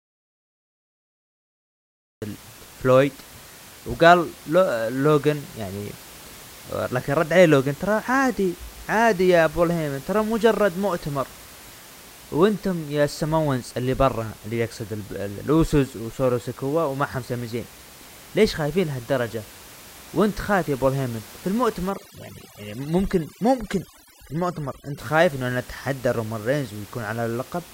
مثل فلويد وقال لو... لوغن يعني لكن رد عليه لوغن ترى عادي عادي يا بول هيمن ترى مجرد مؤتمر وانتم يا السماونز اللي برا اللي يقصد الوسوس وسورو سكوا وما حمسه زين ليش خايفين لهالدرجة وانت خايف يا بول هيمن في المؤتمر يعني يعني ممكن ممكن في المؤتمر انت خايف انه انا اتحدى رومان رينز ويكون على اللقب